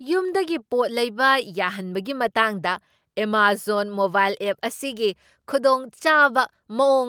ꯌꯨꯝꯗꯒꯤ ꯄꯣꯠ ꯂꯩꯕ ꯌꯥꯍꯟꯕꯒꯤ ꯃꯇꯥꯡꯗ ꯑꯦꯃꯥꯖꯣꯟ ꯃꯣꯕꯥꯏꯜ ꯑꯦꯞ ꯑꯁꯤꯒꯤ ꯈꯨꯗꯣꯡꯆꯥꯕ ꯃꯋꯣꯡ